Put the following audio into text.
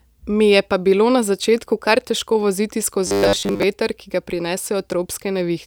Mi je pa bilo na začetku kar težko voziti skozi dež in veter, ki ga prinesejo tropske nevihte.